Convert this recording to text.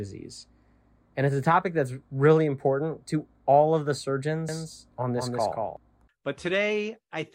disease. And it's a topic that's really important to all of the surgeons on this call. But today, I